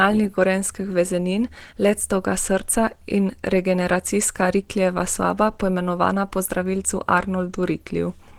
gorenjskih vezenin, lectovega srca ter regeneracijska Riklijeva soba, poimenovana po zdravilcu Arnoldu Rikliju.